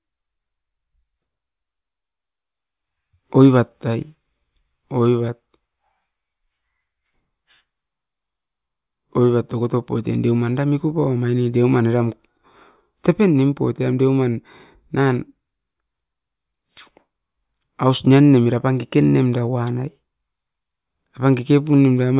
oivat ai dokotop oit deuman era miku pauam, era deuman tepen nim poit. Nan aus nian nem era apan kekenem davan